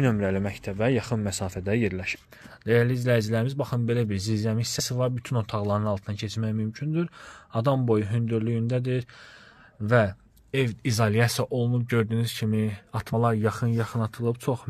nömrəli məktəbə yaxın məsafədə yerləşir. Dəyərli izləyicilərimiz, baxın belə bir zilzəmi hissəsi var. Bütün otaqların altından keçmək mümkündür. Adam boyu hündürlüyündədir və ev izolyasiya olunub gördüyünüz kimi atmalar yaxın-yaxın atılıb çox